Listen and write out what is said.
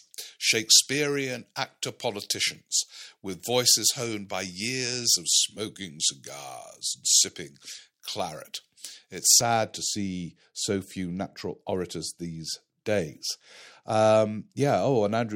Shakespearean actor politicians with voices honed by years of smoking cigars and sipping claret. It's sad to see so few natural orators these days. Um, yeah, oh, and Andrew